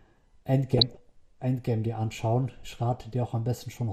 Endgame, Endgame dir anschauen. Ich rate dir auch am besten schon